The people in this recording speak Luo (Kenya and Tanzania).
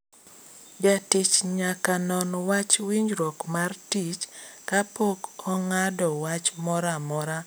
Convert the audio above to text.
Jatich nyaka non wach wijruok mar tich kapok ong'ado wach mora mora